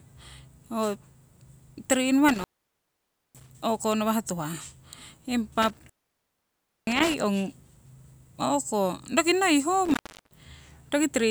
Ho tri in wan o'konowah tuhah, impa ong o'ko roki noi ho roki tri